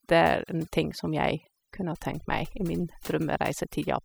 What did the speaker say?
Det er en ting som jeg kunne ha tenkt meg i min drømmereise til Japan.